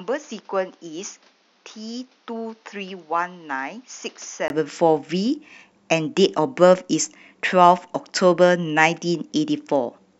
sequence is T two three one nine six seven four V and date of birth is twelve October nineteen eighty four